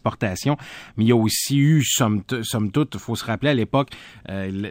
l'exportation, mais il y a aussi eu, somme, toute, il faut se rappeler à l'époque, euh,